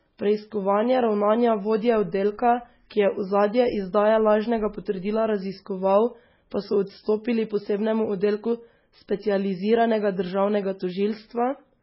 Preiskovanje ravnanja vodje oddelka, ki je ozadje izdaje lažnega potrdila raziskoval, pa so odstopili posebnemu oddelku specializiranega državnega tožilstva.